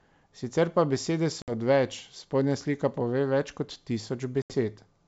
Sicer pa besede so odveč, spodnja slika pove več kot tisoč besed.